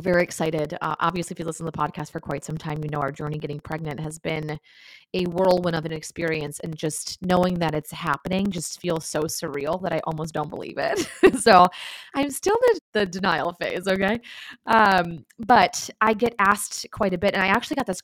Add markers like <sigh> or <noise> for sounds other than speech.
very excited. Uh, obviously, if you listen to the podcast for quite some time, you know our journey getting pregnant has been a whirlwind of an experience. And just knowing that it's happening just feels so surreal that I almost don't believe it. <laughs> so I'm still in the denial phase, okay? Um, but I get asked quite a bit. And I actually got this